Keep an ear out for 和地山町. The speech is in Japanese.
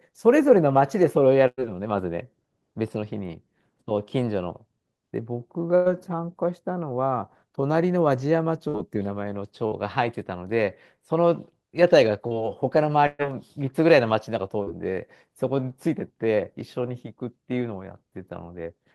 それぞれの町でそれをやるのね、まずね。別の日に。そう、近所の。で、僕が参加したのは、隣の和地山町っていう名前の町が入ってたので、その屋台がこう、他の周りの3つぐらいの町の中通るんで、そこについてって、一緒に弾くっていうのをやってたので、